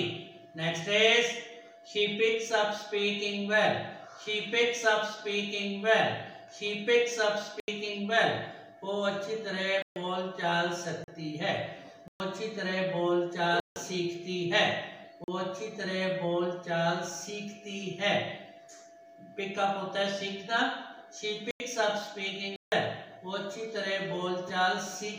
next is she picks up speaking well she picks up speaking well she picks up speaking well वो अच्छी तरह बोल चाल सकती है अच्छी तरह बोल चाल सीखती है वो अच्छी तरह बोल चाल सीखती है पिकअप होता है सीखना she picks up speaking well वो अच्छी तरह बोल चाल